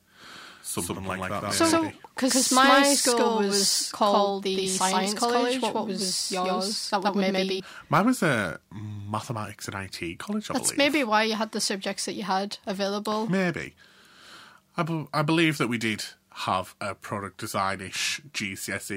Something like that, maybe. So because my school was called the Science College. What was yours? That would maybe. Mine was a mathematics and IT college. I That's believe. maybe why you had the subjects that you had available. Maybe. I, be- I believe that we did have a product design ish GCSE